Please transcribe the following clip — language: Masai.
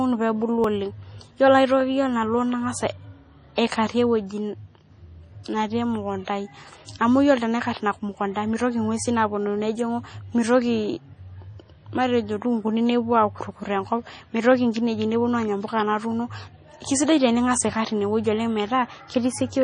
ebulu oleng ore ena loan nang'as aikarie ewueji netii emukunda ai amu ore tanakata tenaikar ena mukunda mitoki eng'uesi ashu elukunguni nepuo akurukur enkop mitoki enkineji Anya mbuka natunoo kisidai teningas aikar enewueji metaa